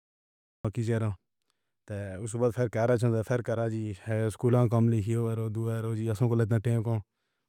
کسے ہور۔ تو اوس نوں فیر کہہ ریا سی۔ فیر کہا جی سکول کم لکھیو جی۔ ایسا کوئی ٹائم دی